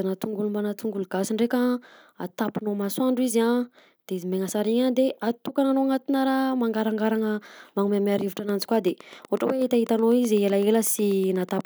tongolo mbana tongolo gasy ndreka a atapinao masoandro izy a,de izy megna sara iny a de atokananao anatina raha mangaragaragna mamamay rivotra ananjy koa de ohatra hoe itanao izy elaela sy natapinao